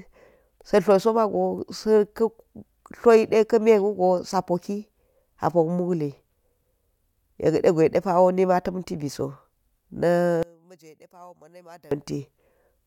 sa dlo so mage ka̱ dloyrr de ka̱ me wugo sapoki sap ok mukli yek de gwe ɗepawo ni tam tib iso na ma̱ gwe depawo sa̱ ni ma ɗanti